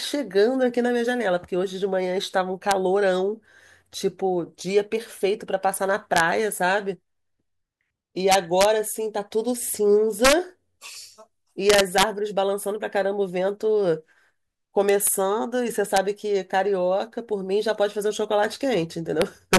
chegando aqui na minha janela, porque hoje de manhã estava um calorão, tipo, dia perfeito pra passar na praia, sabe? E agora sim, tá tudo cinza e as árvores balançando pra caramba, o vento começando, e você sabe que carioca, por mim, já pode fazer um chocolate quente, entendeu?